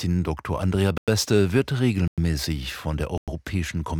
Dr. Andrea Beste wird regelmäßig von der Europäischen